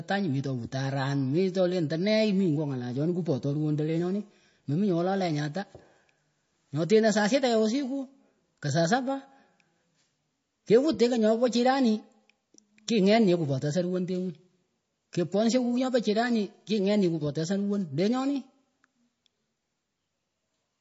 tany mitoh wutah aran mitoh wutah aran mito lendanee iminyih ngoh ngalah chonih kupotah ruwendah lenyonih meminyek wole lenyattah nyoh tenah saa sita usiku kaa saa saba kewut tekah nyopan jirani kinget nyeh kikupotsan ruwendenguh kekwongshah kukiy nyopah jirani kinget nyi kupotesan ruwon lenyonih